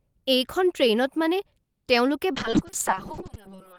এইখন ট্ৰেইনত মানে তেওঁলোকে ভালকৈ চাহো বনাব